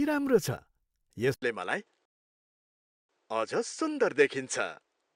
राम्रो छ। यसले मलाई अझ सुन्दर देखिन्छ।